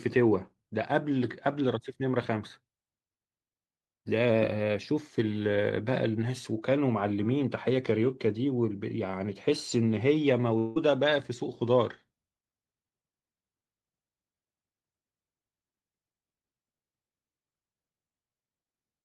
في توة ده قبل قبل رصيف نمرة خمسة ده آه، شوف ال- بقى الناس وكانوا معلمين تحية كاريوكا دي والب... يعني تحس إن هي مولودة بقى في سوق خضار